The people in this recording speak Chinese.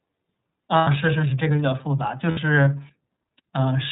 啊，是是是，这个有点复杂，就是呃